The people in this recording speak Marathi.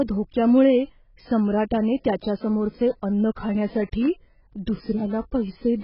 धोक्यामुळे सम्राटाने त्याच्यासमोरचे अन्न खाण्यासाठी दुसऱ्याला पैसे